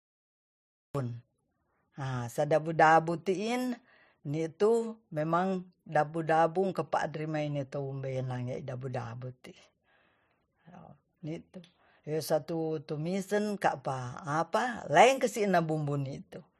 na so dabu-dabu tiin nitu memang dabu-dabu kepaadri maine toumbeen nange dabu-dabu tiin ye satu tumisen ka'pa apa laeng kesina bumbu nitu